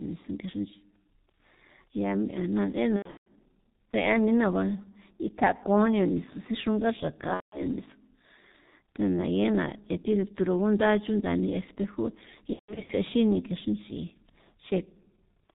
sink'e xren nch'i ya me na nena thea ni na ba ithakon ni xruxinga'a xraka'a te na ye na iturunga chunda ni espejo ye mixi kexren nch'i xen